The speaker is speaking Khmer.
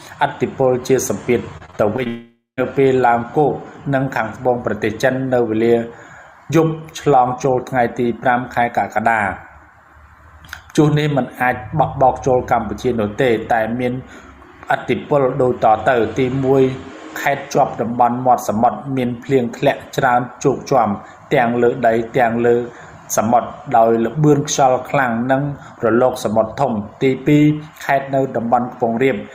អតិពលជាសម្ពាធទៅវិញ ៅពេលឡើងគោកនិងខាងត្បូងប្រទេសចិននៅវេលា យប់ឆ្លងចូលថ្ងៃទី5ខែកក្កដាជុះនេះมันអាចបក់បោកចូលកម្ពុជានោះទេតែមានអតិពលដូចតទៅទី1ខេត្តជាប់តំបន់មាត់សមុទ្រមានភ្លៀងធ្លាក់ច្រើនជោគជាំទាំងលើដីទាំងលើសមុទ្រដោយលបឿនខ្យល់ខ្លាំងនិងរលកសមុទ្រធំទី2ខេត្តនៅតំបន់ខ្ពង់រាប